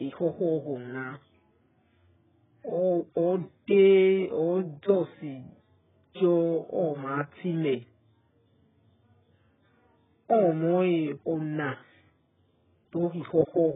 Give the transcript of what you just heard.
ikhokhokhona or they or just yor omatime omoi ona